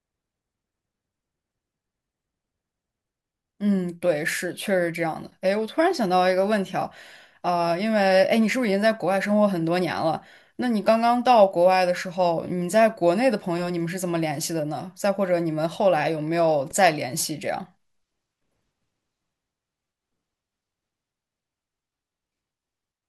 嗯，对，是确实是这样的。哎，我突然想到一个问题啊，啊、因为哎，你是不是已经在国外生活很多年了？那你刚刚到国外的时候，你在国内的朋友，你们是怎么联系的呢？再或者你们后来有没有再联系这样？